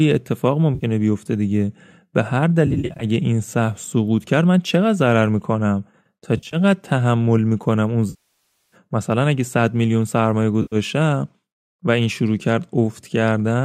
اتفاق ممکنه بیفته دیگه به هر دلیلی اگه این سهم سقوط کرد من چقدر ضرر میکنم تا چقدر تحمل میکنم اون مثلا اگه 100 میلیون سرمایه گذاشتم و این شروع کرد افت کردن